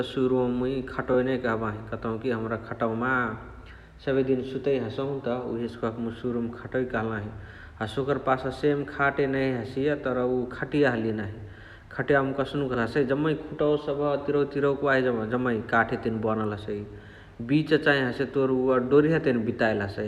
सुरुमा मुइ खतवा नै कहबाही । कतौकी हमरा खतवमा सबेदिन सुतइ हसहुनत उहेसे कहके मुइ सुरुमा खटवै कहलाही । हसे ओकरा पाछ सेम खाते नहिया हसिय तर उअ खटिय हलिय नाही । खटियावमा कसनुक हसइ जम्मा खुटवा सबह तिरवक तिरवक वाही सबह जाममे काठे तेने बनल हसइ । बिच चाइ हसे तोर उअ डोरिहा तेने बिताइल हसै